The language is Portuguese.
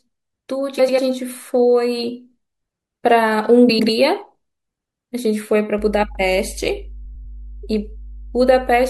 Estúdio, a gente foi para Hungria, a gente foi para Budapeste. E Budapeste,